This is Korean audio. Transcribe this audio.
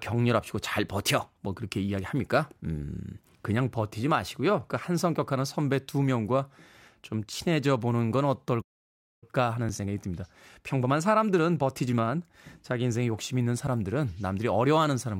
격렬합시고 잘 버텨. 뭐 그렇게 이야기합니까? 음, 그냥 버티지 마시고요. 그 한성격하는 선배 두 명과 좀 친해져 보는 건 어떨까 하는 생각이 듭니다. 평범한 사람들은 버티지만 자기 인생에 욕심 있는 사람들은 남들이 어려워하는 사람과